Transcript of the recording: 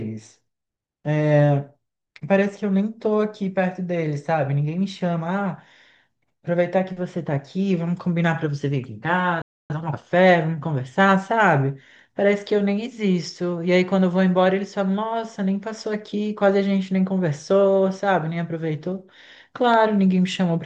eles, parece que eu nem tô aqui perto deles, sabe? Ninguém me chama, "Ah, Aproveitar que você tá aqui, vamos combinar pra você vir aqui em casa, vamos tomar um café, vamos conversar, sabe? Parece que eu nem existo. E aí, quando eu vou embora, eles falam: Nossa, nem passou aqui, quase a gente nem conversou, sabe? Nem aproveitou. Claro, ninguém me chamou